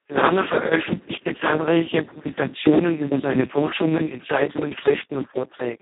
Lahner veröffentlichte zahlreiche Publikationen über seine Forschungen in Zeitungen, Schriften und Vorträgen.